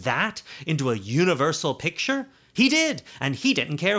that into a universal picture? He did, and he didn't care